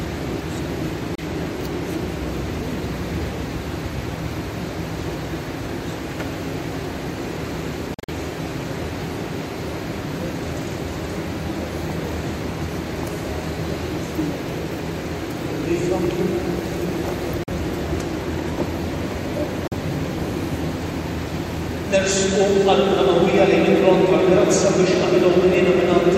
Ders u għal-għamawija li grazza biex għamilom minna minnant